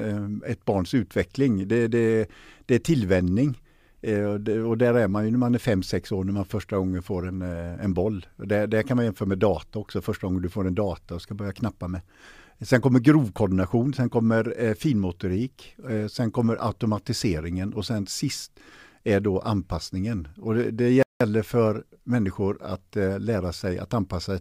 en, ett barns utveckling. Det, det är tillvänjning. Eh, och, där är man ju när man är 5-6 år när man första gången får en, eh, en boll. Där, där kan man jämföra med data också, första gången du får en data och ska börja knappa med. Sen kommer grovkoordination, sen kommer eh, finmotorik, sen kommer automatiseringen och sen sist är då anpassningen. Och det, det gäller för människor att lära sig att anpassa sig